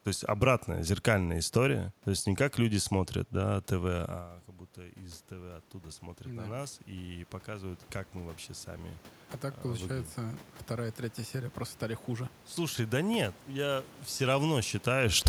То есть обратная, зеркальная история. То есть не как люди смотрят, да, ТВ, а как будто из ТВ оттуда смотрят да. на нас и показывают, как мы вообще сами. А так, а, получается, выглядим. вторая и третья серия просто стали хуже. Слушай, да нет. Я все равно считаю,